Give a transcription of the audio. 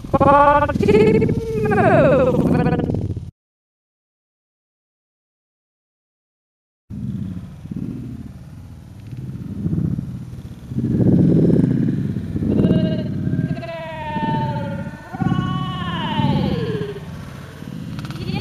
Oh,